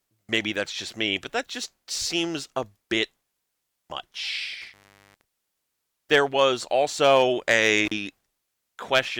maybe that's just me, but that just seems a bit much there was also a question